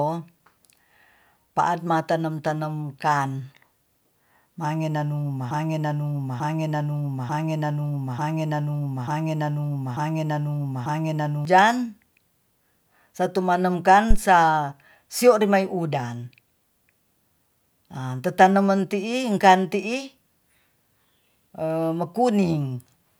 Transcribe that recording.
to pa'at matanem-tanemkan mangenanuma hujan satumanengkan sa sioremai udan a tetaneman ti'i engkanti'i mokuning